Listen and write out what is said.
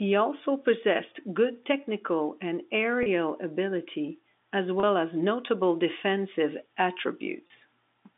He also possessed good technical and aerial ability, as well as notable defensive attributes.